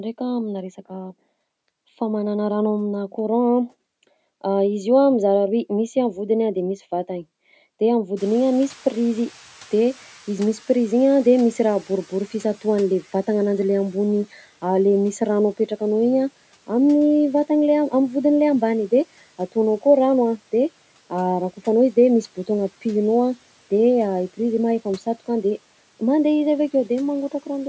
ndraina aminà resaka famanana rano aminà courant a: izy io a mizara roy misy a vodiny a de misy vatagny, de am'vodiny igny a misy prizy, de izy misy prizy igny a de misy raha boribory fisatohan'le vatagna ananjy le ambony le misy rano apetrakanao igny a amin'ny vatagn'le a- am'vodiny le ambany de ataonao akao rano a de rakofanao izy de misy bouton-gna pihinao de i prizy ma efa misatoka de mandeha izy avy akeo, de mangotraka rano de